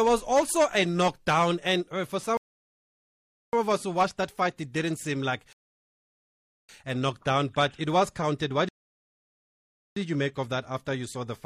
was also a knockdown, and uh, for some of us who watched that fight, it didn't seem like a knockdown, but it was counted. What did you make of that after you saw the